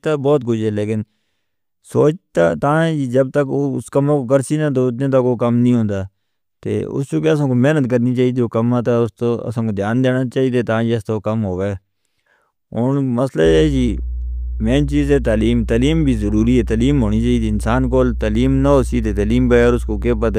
بہت کچھ ہے لیکن سوچتا تاں ہیں جب تک اس کا موہ کرسی نہ تو اتنے تک وہ کام نہیں ہوندا۔ اس سے کیا ہم محنت کرنی چاہیے جو کام آتا ہے اس سے دھیان دینا چاہیے تاں ہی اس سے کام ہو گئے۔ اب مسئلہ یہ ہے کہ مین چیز ہے تعلیم، تعلیم بھی ضروری ہے۔ تعلیم ہونی چاہیے انسان کو، تعلیم نہ ہو سیدہ تعلیم بغیر اس کو کیا پتا